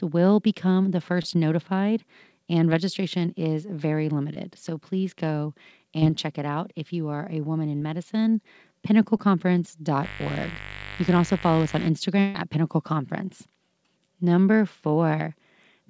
will become the first notified, and registration is very limited. So please go and check it out if you are a woman in medicine pinnacleconference.org. You can also follow us on Instagram at Pinnacle Conference. Number four,